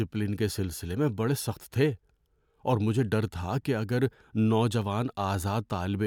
discipline کے سلسلے میں بڑے سخت تھے، اور مجھے ڈر تھا کہ اگر نوجوان آزاد طالب